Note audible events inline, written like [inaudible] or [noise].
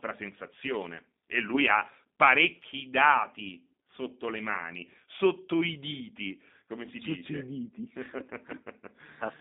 sensazione e lui ha parecchi dati sotto le mani, sotto i diti, come si sotto dice. Sotto i diti. [laughs]